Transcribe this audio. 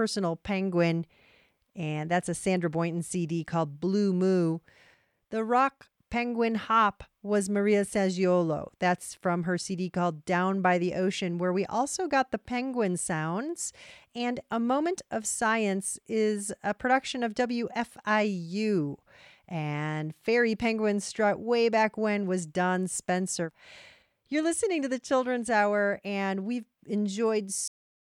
Personal Penguin, and that's a Sandra Boynton CD called Blue Moo. The rock penguin hop was Maria Sangiolo. That's from her CD called Down by the Ocean, where we also got the penguin sounds. And A Moment of Science is a production of WFIU. And Fairy Penguin Strut way back when was Don Spencer. You're listening to the Children's Hour, and we've enjoyed so